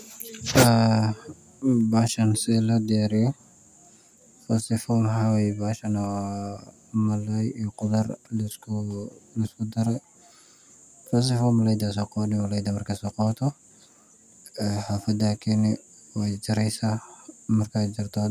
Bahashan sethi lodiyariyoh, wa sifa bahashan waxawaye malay iyo quthar lskudaray marka dawarka soqawatoh xafada keenin wajareysah, marka kartoh